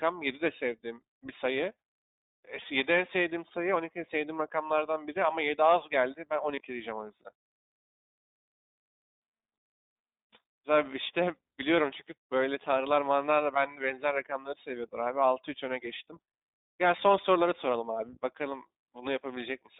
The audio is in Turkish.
rakam. yedi de sevdiğim bir sayı. 7 en sevdiğim sayı 12 en sevdiğim rakamlardan biri ama 7 az geldi. Ben 12 diyeceğim o yüzden. Zaten işte biliyorum çünkü böyle tanrılar manlar da ben benzer rakamları seviyordur abi. altı üç öne geçtim. Ya son soruları soralım abi. Bakalım bunu yapabilecek misin